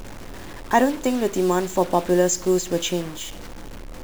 I don't think the demand for popular schools will change